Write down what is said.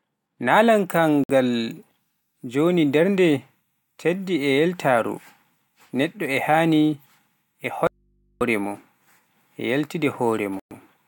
Naalankaagal ina jogii darnde tiiɗnde e ƴellitaare neɗɗo, e nehdi, e hollirde hoore mum e ƴellitde hoore mum